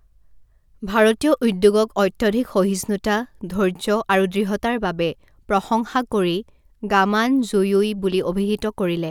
ভাৰতীয় উদ্যোগক অত্যধিক সহিষ্ণুতা, ধৈৰ্য আৰু দৃঢ়তাৰ বাবে প্ৰশংসা কৰি গামানযুয়োই বুলি অভিহিত কৰিলে